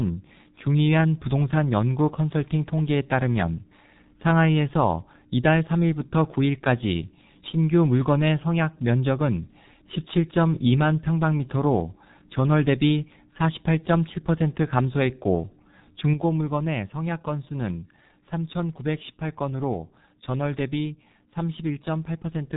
중위안 부동산 연구 컨설팅 통계에 따르면 상하이에서 이달 3일부터 9일까지 신규 물건의 성약 면적은 17.2만 평방미터로 전월 대비 48.7% 감소했고 중고 물건의 성약 건수는 3,918건으로 전월 대비 31.8%